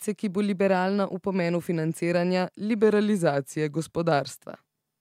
ki bo liberalna v pomenu financiranja, liberalizacije gospodarstva.